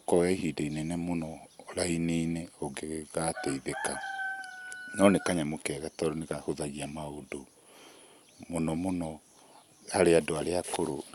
ũkoya ihinda inene mũno raini-inĩ ũngĩgĩgateithĩka. No nĩ kanyamũ kega tondũ nĩkahũthagia maũndũ. Mũno mũno, harĩ andũ arĩa akũrũ,